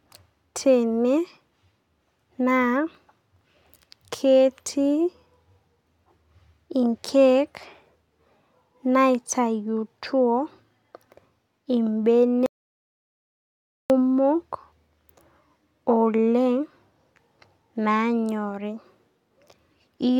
tene naa ketii inkeek naitayutuo ibenek kumok oleng nanyori.